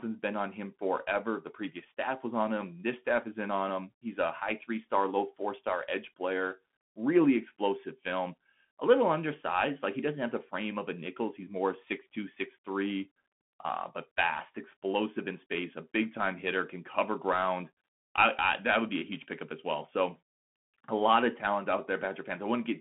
been on him forever. The previous staff was on him. This staff is in on him. He's a high three star, low four star edge player. Really explosive film. A little undersized. Like he doesn't have the frame of a Nichols. He's more six two, six three uh, but fast, explosive in space, a big time hitter, can cover ground. I, I, that would be a huge pickup as well. So a lot of talent out there, Badger fans. I wouldn't get